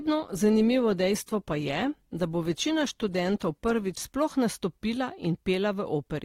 zanimivo dejstvo pa je, da bo večina študentov prvič sploh nastopila in pela v operi.